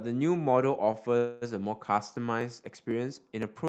the new model offers a more customised experience in a process that